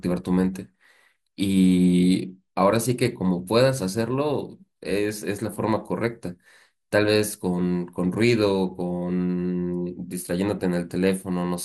reactivar tu mente. Y ahora sí que como puedas hacerlo, es, es la forma correcta. Tal vez con, con ruido, con distrayéndote en el teléfono, no